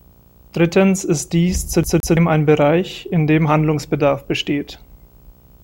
Drittens ist dies zudem ein Bereich, in dem Handlungsbedarf besteht.